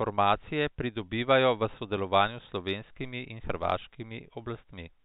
Informacije pridobivajo v sodelovanju s slovenskimi in hrvaškimi oblastmi.